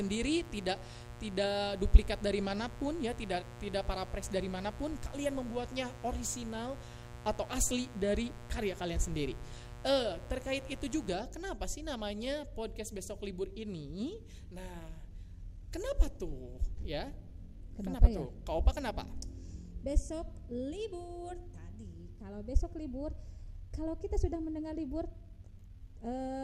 sendiri tidak tidak duplikat dari manapun ya, tidak tidak para pres dari manapun, kalian membuatnya orisinal atau asli dari karya kalian sendiri. Uh, terkait itu juga, kenapa sih namanya podcast besok libur ini? Nah, kenapa tuh? Ya, kenapa, kenapa ya? tuh? Kau apa kenapa? Besok libur tadi. Kalau besok libur, kalau kita sudah mendengar libur, uh,